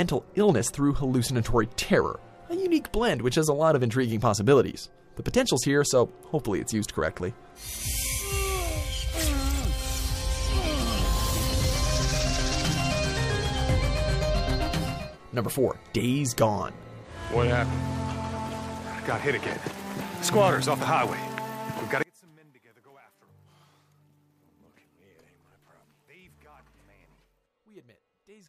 mental illness through hallucinatory terror, a unique blend which has a lot of intriguing possibilities. The potential's here, so hopefully it's used correctly. Number four, Days Gone. What happened? Got hit again. Squatters off the highway. We've got to get some men together, go after them. Look at me, it ain't my problem. They've got Manny. We admit, Days